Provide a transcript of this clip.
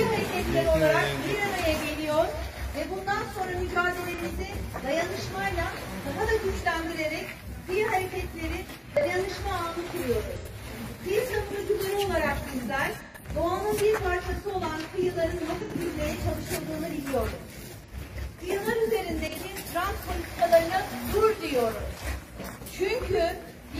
hareketler olarak bir araya geliyor ve bundan sonra mücadelemizi dayanışmayla daha da güçlendirerek kıyı hareketleri dayanışma ağını kuruyoruz. Kıyı savunucuları olarak bizler doğanın bir parçası olan kıyıların yok edilmeye çalışıldığını biliyoruz. Kıyılar üzerindeki rant politikalarına dur diyoruz. Çünkü